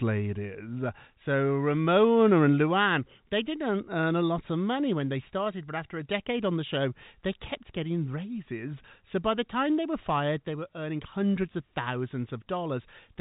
ladies. So Ramona and Luann, they didn't earn a lot of money when they started, but after a decade on the show, they kept getting raises. So by the time they were fired, they were earning hundreds of thousands of dollars.